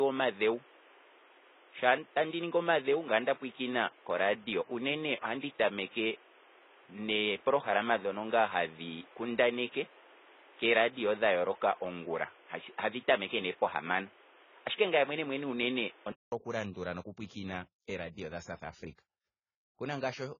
omadhewo, sha andi ningi omadhewo ngaye onda pwiikina koradio, unene ohandi tameke ne program dhono nga hadhi kundaneke keradio dha yolooka ongula hadhi tameke ne pohamano, ashike ngaye uunene nene ondi hole okulandula noku peiikina ee radio dha south africa, okuna ngashi